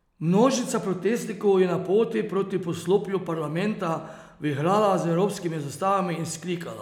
Množica protestnikov je na poti proti poslopju parlamenta vihrala z evropskimi zastavami in vzklikala: